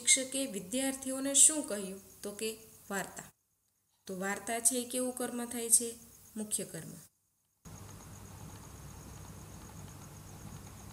શિક્ષકે વિદ્યાર્થીઓને શું કહ્યું તો કે વાર્તા તો વાર્તા છે એ કેવું કર્મ થાય છે મુખ્ય કર્મ